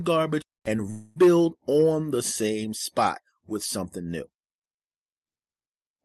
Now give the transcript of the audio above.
garbage, and rebuild on the same spot with something new.